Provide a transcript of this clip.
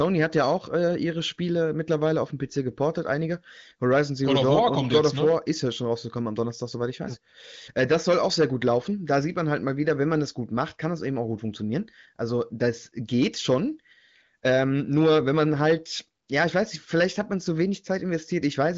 Sony hat ja auch äh, ihre Spiele mittlerweile auf dem PC geportet, einige. Horizon Zero Dawn War und God of ne? War ne? ist ja schon rausgekommen am Donnerstag, soweit ich weiß. Ja. Äh, das soll auch sehr gut laufen. Da sieht man halt mal wieder, wenn man das gut macht, kann das eben auch gut funktionieren. Also das geht schon. Ähm, nur wenn man halt ja, ich weiß nicht, vielleicht hat man zu wenig Zeit investiert, ich weiß